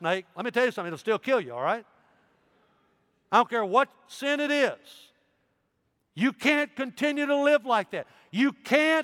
Let me tell you something, it'll still kill you, all right? I don't care what sin it is. You can't continue to live like that. You can't